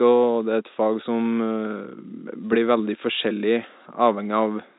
Og det et fag som blir veldig forskjellig avhengig av